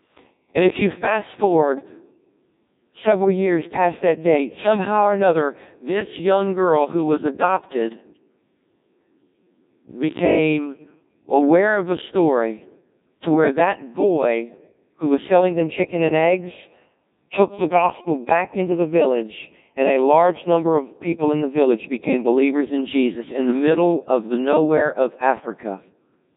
And if you fast forward several years past that date, somehow or another, this young girl who was adopted became aware of a story to where that boy who was selling them chicken and eggs took the gospel back into the village and a large number of people in the village became believers in Jesus in the middle of the nowhere of Africa.